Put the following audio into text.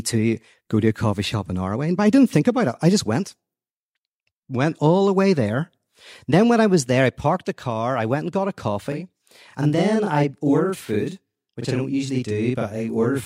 to go to a coffee shop an hour away? And but I didn't think about it. I just went, went all the way there then when I was there, I parked the car, I went and got a coffee, and then I ordered food, which I don't usually do, but I ordered food